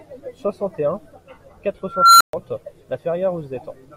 soixante et un, quatre cinquante La Ferrière-aux-Étangs